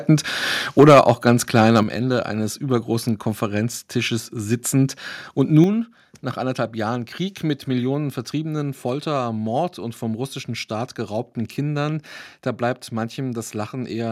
reitend oder auch ganz klein am Ende eines übergroßen Konferenztisches sitzend. Und nun, nach anderthalb Jahren Krieg mit Millionen Vertriebenen, Folter, Mord und vom russischen Staat geraubten Kindern, da bleibt manchem das Lachen eher